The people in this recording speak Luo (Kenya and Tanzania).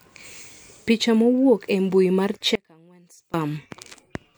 Picha mowuok embui mar